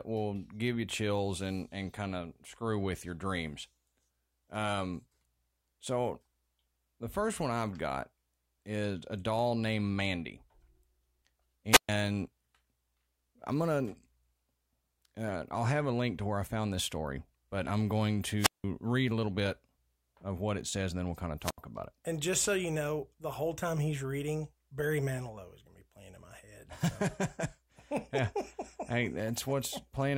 will give you chills and, and kind of screw with your dreams. Um, so the first one I've got is a doll named Mandy, and I'm gonna uh, I'll have a link to where I found this story, but I'm going to read a little bit of what it says, and then we'll kind of about it. And just so you know, the whole time he's reading, Barry Manilow is going to be playing in my head. So. yeah. Hey, that's what's playing